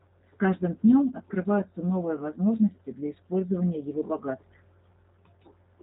С каждым днем открываются новые возможности для использования его богатств.